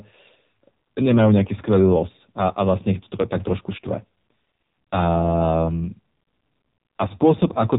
nemajú nejaký skvelý los a, a vlastne ich to tro, tak trošku štve. A, a spôsob, ako